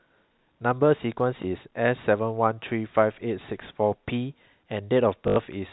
Number sequence IS S seven one three five eight six four P and Date of birth IS